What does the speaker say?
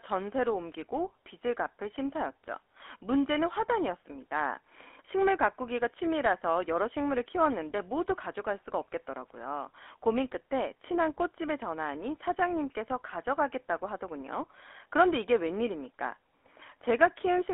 전세로 옮기고 빚을 갚을 심사였죠. 문제는 화단이었습니다. 식물 가꾸기가 취미라서 여러 식물을 키웠는데 모두 가져갈 수가 없겠더라고요. 고민 끝에 친한 꽃집에 전화하니 사장님께서 가져가겠다고 하더군요. 그런데 이게 웬일입니까? 제가 키운